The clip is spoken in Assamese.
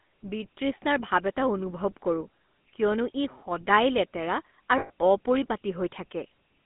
যাওঁ বিতৃষ্ণাৰ ভাব এটা অনুভৱ কৰোঁ কিয়নো ই সদায় লেতেৰা অপৰিপাটি হৈ থাকে।